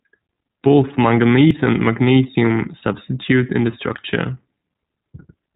Both manganese and magnesium substitute in the structure.